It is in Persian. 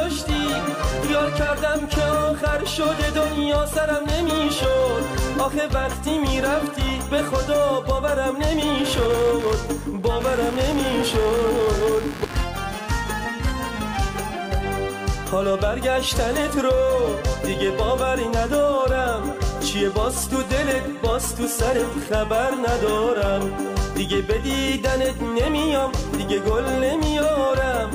گذاشتی خیال کردم که آخر شده دنیا سرم نمیشد آخه وقتی میرفتی به خدا باورم نمیشد باورم نمیشد حالا برگشتنت رو دیگه باوری ندارم چیه باز تو دلت باز تو سرت خبر ندارم دیگه به دیدنت نمیام دیگه گل نمیارم